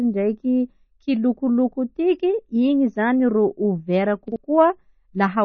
ndreky kilokoloko tiky, igny zany ro ouvert kokoa laha